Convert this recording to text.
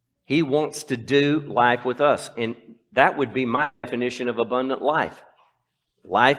He wants to do life with us. And that would be my definition of abundant life. Life